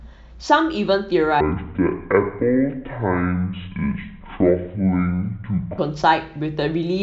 some even theorised that Apple times its throttling to coincide with the released